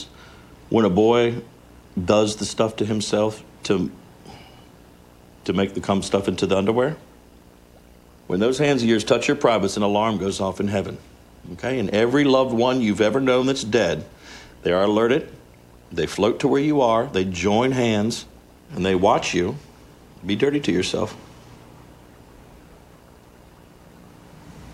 when a boy does the stuff to himself to, to make the cum stuff into the underwear? When those hands of yours touch your privates, an alarm goes off in heaven, okay? And every loved one you've ever known that's dead, they are alerted they float to where you are, they join hands, and they watch you be dirty to yourself.